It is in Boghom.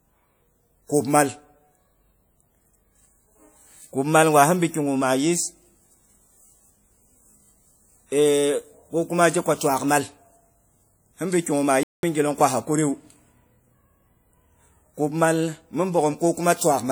kub mali kub mal gwa hinbi kigu ma yis e kokuma yɨ twakmal, ko kuma, ni gilong ma yi ko hakuriwu. Kubmal mi bogghom ko kuma twak mal.